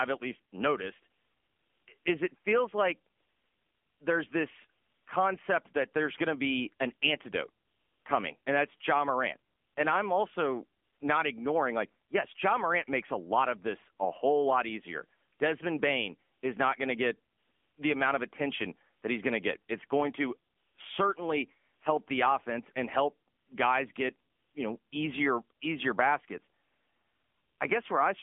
I've at least noticed is it feels like there's this concept that there's going to be an antidote coming, and that's Ja Morant. And I'm also not ignoring, like, yes, Ja Morant makes a lot of this a whole lot easier. Desmond Bane is not going to get the amount of attention that he's going to get. It's going to certainly help the offense and help guys get, you know, easier easier baskets. I guess where I